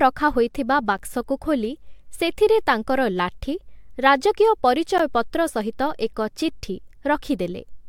ରଖା ହୋଇଥିବା ବାକ୍ସକୁ ଖୋଲି ସେଥିରେ ତାଙ୍କର ଲାଠି, ରାଜକୀୟ ପରିଚୟ ପତ୍ର ସହିତ ଏକ ଚିଠି ରଖିଦେଲେ ।